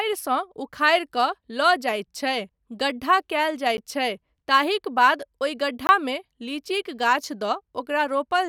कोदारिसंँ उखारि कऽ लऽ जाइत छै गड्ढा कयल जाइत छै ताहिक बाद ओहि गड्ढामे लीचीक गाछ दऽ ओकरा रोपल